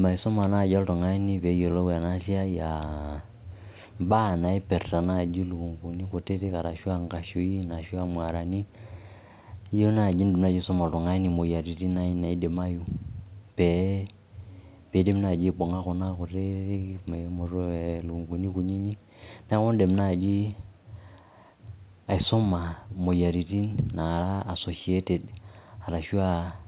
aisuma naai oltungani peeyiplou ena siai aa mbaa naipirta ilukunguni kutitik arashu inkashui arashu aa maarani iyieu naai nisome oltungani imuoyiaritin naai naidimayu pee idim naai aibunga kuna kutitik niaku iindim naji aisuma imuoyiaritin naara associated with arashu aa